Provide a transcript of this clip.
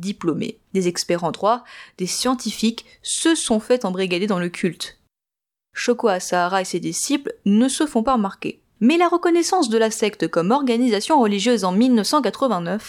diplômés. Des experts en droit, des scientifiques se sont fait embrigader dans le culte, Shoko Asahara et ses disciples ne se font pas remarquer. Mais la reconnaissance de la secte comme organisation religieuse en 1989